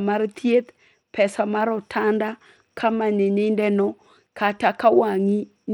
mar thieth, pesa mar otanda kama nininde no to kata ka wangi